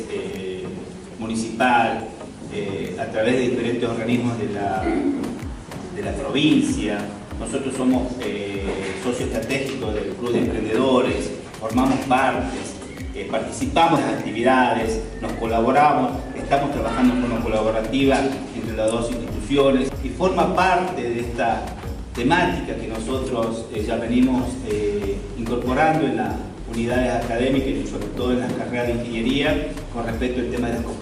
Eh, municipal, eh, a través de diferentes organismos de la, de la provincia. Nosotros somos eh, socio estratégico del Club de Emprendedores, formamos partes, eh, participamos en las actividades, nos colaboramos, estamos trabajando en forma colaborativa entre las dos instituciones y forma parte de esta temática que nosotros eh, ya venimos incorporando en la, académicas y sobre todo en las carreras de ingeniería con respecto al tema de las